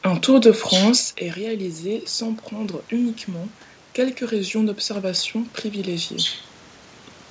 Un tour de France est réalisé sans prendre uniquement quelques régions d’observation privilégiées.